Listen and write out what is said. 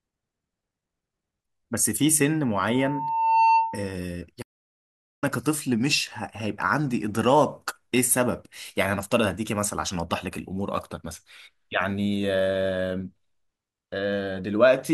بس في سن معين آه انا كطفل مش ه... هيبقى عندي ادراك ايه السبب يعني انا افترض هديكي مثلا عشان اوضح لك الامور اكتر مثلا يعني آه آه دلوقتي